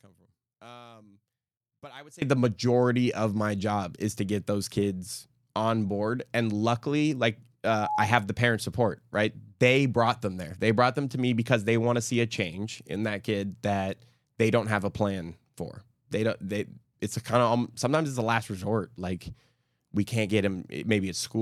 come from. Um, but I would say the majority of my job is to get those kids on board. And luckily, like uh, I have the parent support, right? They brought them there. They brought them to me because they want to see a change in that kid that they don't have a plan for. They don't. They. It's a kind of um, sometimes it's a last resort. Like we can't get him. Eh, maybe it's school,